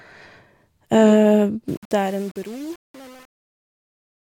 Det er en bro mellom nordsia og sørsia.